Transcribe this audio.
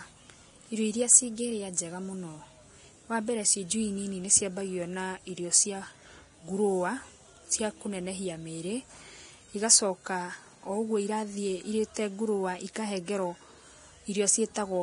irio iria cingĩrĩa njega mũno, wambere ciĩ njui nini nĩ ciambagio na irio cia ngurũwa cia kũnenehia mĩĩrĩ, igacoka o ũguo irathiĩ irĩte ngurũwa ikahengero irio ciĩtagwo